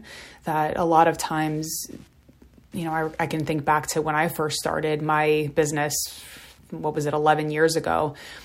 that a lot of times you know, I, I can think back to when I first started my business, what was it, 11 years ago